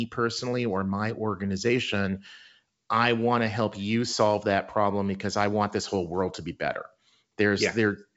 personally or my organization, I want to help you solve that problem because I want this whole world to be better. There's yeah. there